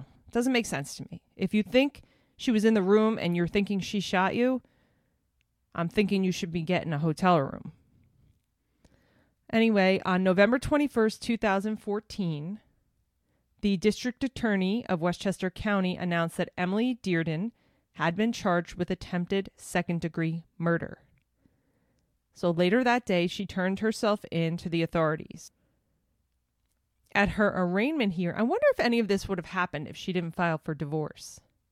It doesn't make sense to me. If you think she was in the room and you're thinking she shot you, I'm thinking you should be getting a hotel room Anyway, on November 21st, 2014, the district attorney of Westchester County announced that Emily Dearden had been charged with attempted second degree murder. So later that day, she turned herself in to the authorities. At her arraignment here, I wonder if any of this would have happened if she didn't file for divorce.